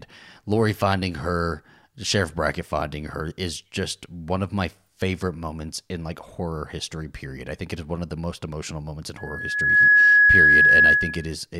Laurie finding her, Sheriff Brackett finding her is just one of my favorite moments in like horror history period. I think it is one of the most emotional moments in horror history period and I think it is it